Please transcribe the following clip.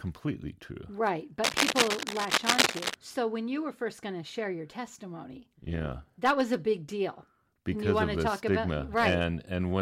completely true. Right. But people latch onto. So when you were first going to share your testimony, yeah, that was a big deal because you of the stigma. About, right. And and one